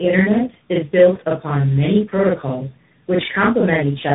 internet is built upon many protocols which compliment each